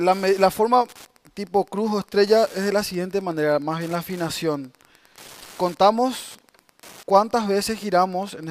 La, la, forma tipo cruz o estrella es de la siguiente manera, más bien la afinación. Contamos cuántas veces giramos, en